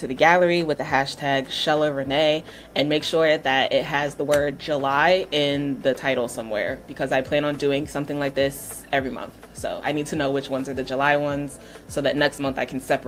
to the gallery with the hashtag ShellorRynai and make sure that it has the word July in the title somewhere because I plan on doing something like this every month. So I need to know which ones are the July ones so that next month I can separate